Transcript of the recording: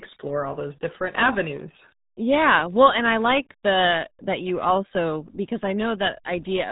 explore all those different avenues. Yeah. Well, and I like the that you also because I know that idea